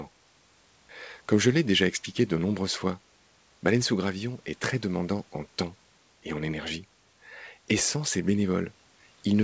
Comme je l'ai déjà expliqué de nombreuses fois, Baleine sous Gravillon est très demandant en temps et en énergie, et sans ces bénévoles, il ne